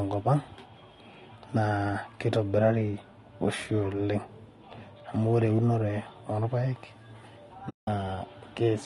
tenkop ang naa keitobirari oshi oleng amu ore eunore orpayek keesi